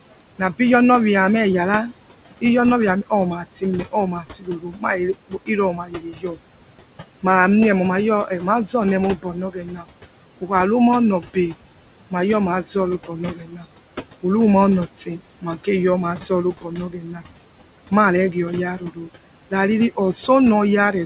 nabijonowia mehiweyara iyor rowianaomatinae omatiroro marere po iromaririyo maramie omar mayo amazorbanogheng vikhavy merobe mayo marzorobo noghena anama onotse mageyormazoriobo nogh ens maregioyavoro rariri oso noya re